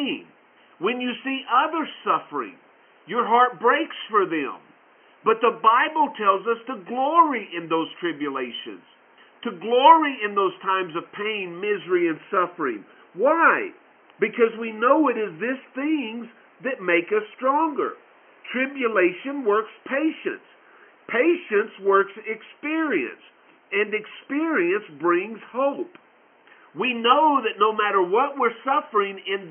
pain? When you see others suffering, your heart breaks for them. But the Bible tells us to glory in those tribulations, to glory in those times of pain, misery, and suffering. Why? Because we know it is these things that make us stronger. Tribulation works patience. Patience works experience, and experience brings hope. We know that no matter what we're suffering in